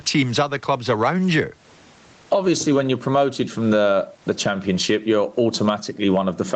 teams, other clubs around you? Obviously, when you're promoted from the, the championship, you're automatically one of the